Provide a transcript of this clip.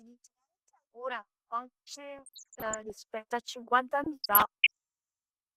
oggi rispetto a cinquant'anni fa,